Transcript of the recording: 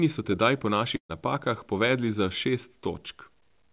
so tedaj po naših napakah povedli za šest točk.